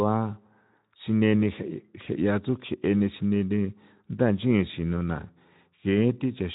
nchugua sine ni je' je' ya tsukje e ne sine ni ndanchi xi nuna ge thi chexi